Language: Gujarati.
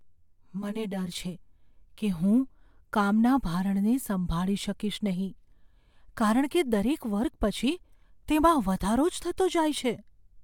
મને ડર છે કે હું કામના ભારણને સંભાળી શકીશ નહીં, કારણ કે દરેક વર્ગ પછી તેમાં વધારો જ થતો જાય છે.